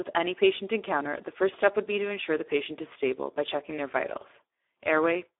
with any patient encounter, the first step would be to ensure the patient is stable by checking their vitals airway,